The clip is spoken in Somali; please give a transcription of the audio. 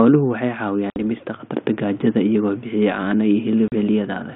Xooluhu waxay caawiyaan dhimista khatarta gaajada iyagoo bixiya caano iyo hilib xilliyada adag.